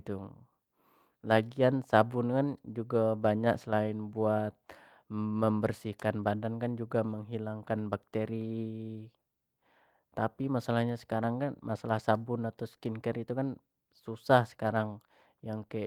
gitiu lagian sabun kan jugo banyak selain buat membersihkan badang jugo buat menghilangkan bakteri, tapi masalah sekarang kan masalah sabun atau skin care susah sekarang, kek